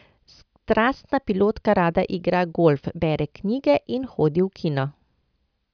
Strastna pilotka rada igra golf, bere knjige in hodi v kino.